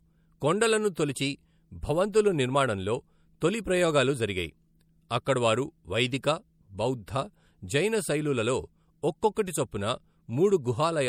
కొండలను తొలిచి భవంతుల నిర్మాణంలో తొలి ప్రయోగాలు జరిగాయి, అక్కడ వారు వైదిక, బౌద్ధ, జైన శైలులలో ఒక్కొక్కటి చొప్పున మూడు గుహాలయాలను